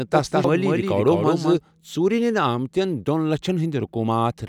تہٕ تس نِش مٲلی رِیكاڈو منٛزٕ ژوٗرِ نِنہٕ آمتٮ۪ن دۄن لچھن ہٕندۍ رقوٗمات